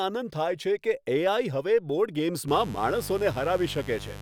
આનંદ થાય છે કે એ.આઇ. હવે બોર્ડ ગેમ્સમાં માણસોને હરાવી શકે છે.